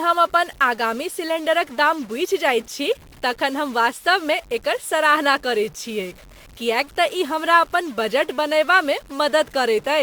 हम अपन आगामी सिलेण्डरक दाम बूझि जाइत छी तखन हम वास्तवमे एकर सराहना करैत छियैक किएक तँ ई हमरा अपन बजट बनयबामे मदति करैत